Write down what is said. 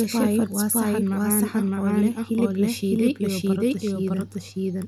Shepherd's pie waa saxan macaan oo leh hilib la shiiday iyo baradho shiidan.